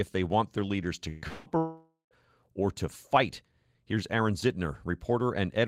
if they want their leaders to compromise or to fight. Here's Aaron Zitner, reporter and